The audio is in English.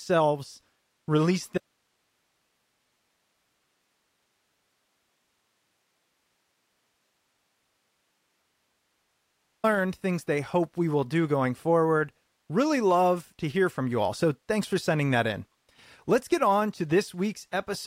ourselves, released learned, things they hope we will do going forward. Really love to hear from you all. So thanks for sending that in. Let's get on to this week's episode.